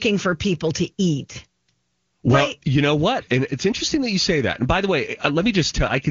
for people to eat well, you know what? And it's interesting that you say that. And by the way, uh, let me just tell, I can